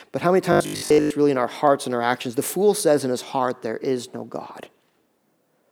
but how many times do we say this really in our hearts and our actions? The fool says in his heart, There is no God.